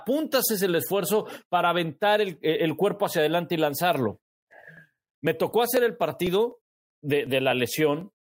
punta haces el esfuerzo para aventar el, eh, cuerpo hacia adelante y lanzarlo. Me tocó hacer el partido de, la lesión